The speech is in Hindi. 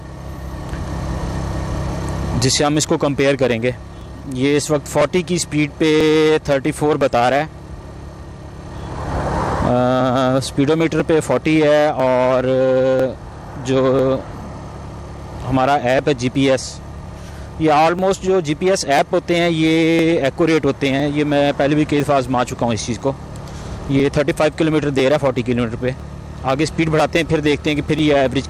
जिससे हम इसको कंपेयर करेंगे ये इस वक्त 40 की स्पीड पे 34 बता रहा है स्पीडोमीटर पे 40 है और जो हमारा ऐप है जीपीएस ये ऑलमोस्ट जो जीपीएस ऐप होते हैं ये एक्यूरेट होते हैं ये मैं पहले भी कई दफ़ा आजमा चुका हूँ इस चीज़ को ये 35 किलोमीटर दे रहा है 40 किलोमीटर पे आगे स्पीड बढ़ाते हैं फिर देखते हैं कि फिर ये एवरेज